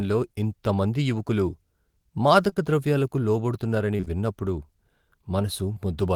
ఇంతమంది మంది యువకులు మాదకద్రవ్యాలకు లోబడుతున్నారని విన్నప్పుడు మనసు